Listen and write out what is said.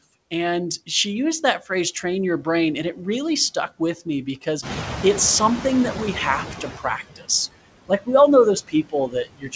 And she used that phrase, train your brain, and it really stuck with me because it's something that we have to practice. Like, we all know those people that you're just